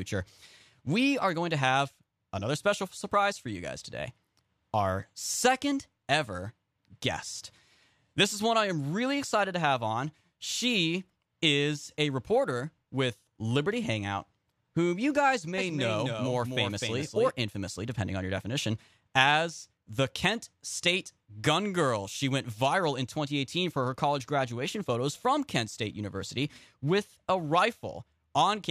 future we are going to have another special surprise for you guys today our second ever guest. This is one I am really excited to have on. She is a reporter with Liberty Hangout, whom you guys may know more famously or infamously, depending on your definition, as the Kent State Gun Girl. She went viral in 2018 for her college graduation photos from Kent State University with a rifle on